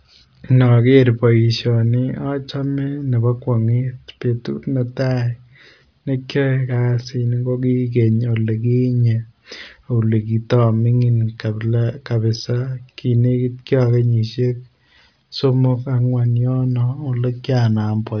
Niger poishoni achome nepo kwonget betut netai nekiayae kasini ko kikeny olekinye olekitamining kabisa kilekit kiai kenyishek somok angwan yono ole kianam